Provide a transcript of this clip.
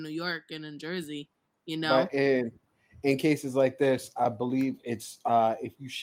New York and in Jersey. You know, in in cases like this, I believe it's uh, if you